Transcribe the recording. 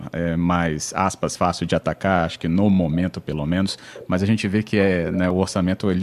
mais, aspas, fácil de atacar, acho que no momento pelo menos, mas a gente vê que é, né, o orçamento